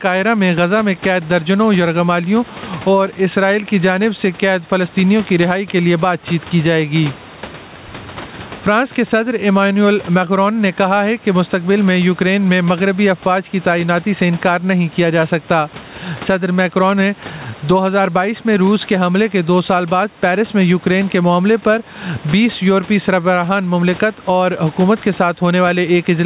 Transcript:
قاہرہ میں غزہ میں قید درجنوں یرغمالیوں اور اسرائیل کی جانب سے قید فلسطینیوں کی رہائی کے لیے بات چیت کی جائے گی فرانس کے صدر ایمینوئل میکرون نے کہا ہے کہ مستقبل میں یوکرین میں مغربی افواج کی تعیناتی سے انکار نہیں کیا جا سکتا صدر میکرون نے دو ہزار بائیس میں روس کے حملے کے دو سال بعد پیرس میں یوکرین کے معاملے پر بیس یورپی سربراہان مملکت اور حکومت کے ساتھ ہونے والے ایک